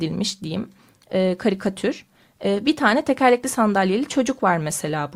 resmedilmiş diyeyim e, karikatür. E, bir tane tekerlekli sandalyeli çocuk var mesela